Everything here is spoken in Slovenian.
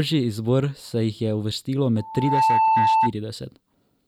ožji izbor se jih je uvrstilo med trideset in štirideset.